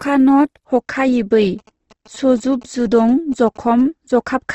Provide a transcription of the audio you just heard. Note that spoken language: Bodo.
सखानथ हखायिबै सजुबजुदं जखम जखाबखायि।